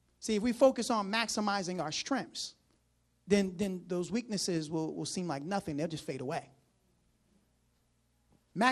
See, if we focus on maximizing our strengths, then, then those weaknesses will, will seem like nothing. They'll just fade away.